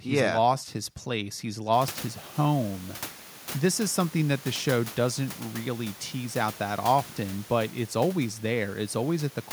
He's yeah. lost his place. He's lost his home this is something that the show doesn't really tease out that often, but it's always there. It's always at the